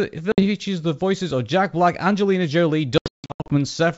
features the voices of Jack Black, Angelina Jolie, Dustin Hoffman, Seth